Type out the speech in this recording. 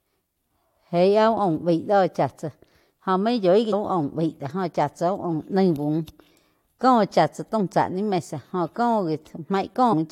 jei áh úh aum baí do chá tsá jó main yói úh aum baí do jóh chá tsá uh aum naí bu. Có chá tsá taum cha ni mesa jóh có gi maig có bu